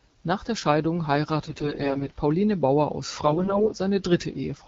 Nach der Scheidung heiratete er mit Pauline Bauer aus Frauenau seine dritte Ehefrau.